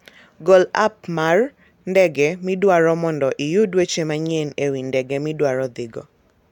Gol app mar ndege midwaro mondo iyud weche manyien e wi ndege midwaro dhigo.